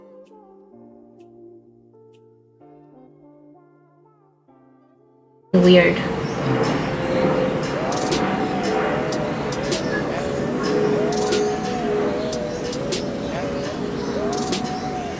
Weird.